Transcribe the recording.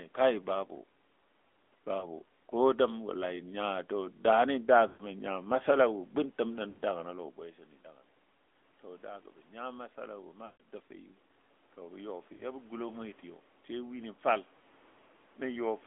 kai babu, babu ko dəm wallahi nya dou daani daagɔ mə nya masalawo guntəm nən dəngən a lɔ bwesəni dangəni. To daagɔ mə nya masalawo na dou fəi to bə yɔ fou yɔ bə gulo mwe tiyo, tiyo wini fal nan yɔ